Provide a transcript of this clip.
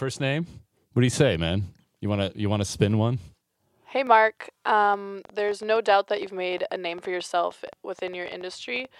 first name. What do you say, man? You wanna you wanna spin one? Hey, Mark. Um, there's no doubt that you've made a name for yourself within your industry.